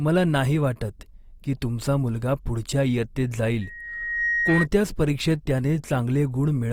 मला नाही वाटत की तुमचा मुलगा पुढच्या इयत्तेत जाईल. कोणत्याच परीक्षेत त्याने चांगले गुण